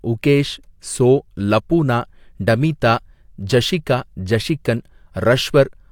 உகேஷ் சோ லபூனா டமீத்தா ஜஷிகா ஜஷிகன் றஷ்வர்